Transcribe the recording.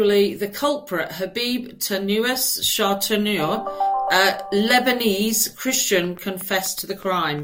the culprit, Habib Tanious Shartouni, a Lebanese Christian, confessed to the crime.